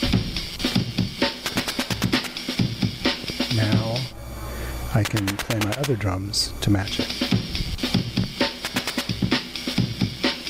Now I can play my other drums to match it.